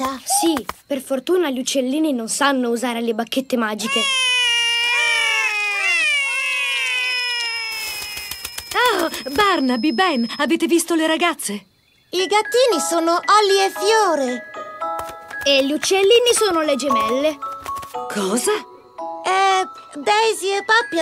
Sì, per fortuna gli uccellini non sanno usare le bacchette magiche. Oh, Barnaby, Ben, avete visto le ragazze? I gattini sono Ollie e Fiore. E gli uccellini sono le gemelle. Cosa? Eh, Daisy e Pappy